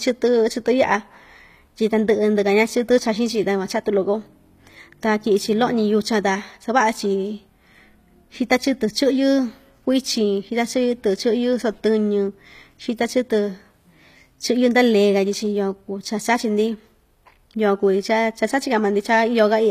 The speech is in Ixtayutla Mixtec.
chɨtɨ chɨtɨ tyi tandɨꞌɨ ndɨkaa ndya chɨtɨ chaxin‑chi ta tukuan chatu loko ta tyiꞌi‑chi loꞌoñi yuchan ta savaꞌa‑chi xita chɨtɨ chɨꞌyɨ kuichin xita chɨꞌyɨ tɨ chɨꞌyɨ soꞌo tɨñi yita chɨtɨ chɨꞌyɨ ndaꞌa lee katyichi yukuan tsa katyichi ndi, yaa kuvi cha chachika maa‑ndi cha iyo kaa